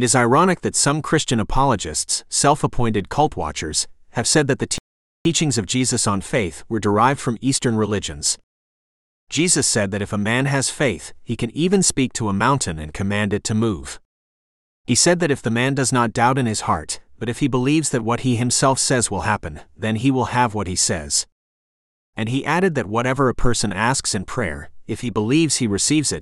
is ironic that some Christian apologists, self-appointed cult watchers, have said that the teachings of Jesus on faith were derived from Eastern religions. Jesus said that if a man has faith, he can even speak to a mountain and command it to move. He said that if the man does not doubt in his heart, but if he believes that what he himself says will happen, then he will have what he says. And he added that whatever a person asks in prayer, if he believes he receives it,